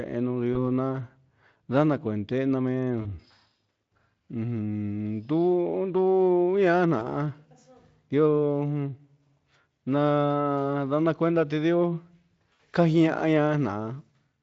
ndnio na ndana cuenda mee ujun cuu ndu ian na ndioo ndaa nama cua ndioo ca iahan.